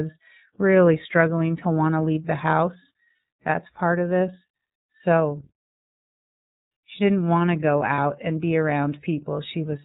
really struggling to want to leave the house. That's part of this. So she didn't want to go out and be around people. She was